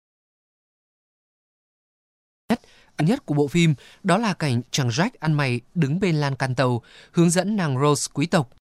giả. nhất, nhất của bộ phim đó là cảnh chàng Jack ăn mày đứng bên lan can tàu, hướng dẫn nàng Rose quý tộc